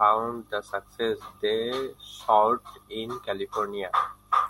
found the success they sought in California.